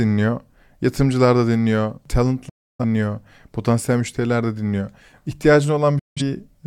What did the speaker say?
dinliyor? Yatırımcılar da dinliyor, talentlar dinliyor, potansiyel müşteriler de dinliyor. İhtiyacın olan bir şeyi